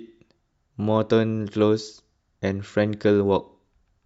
Moreton Close and Frankel Walk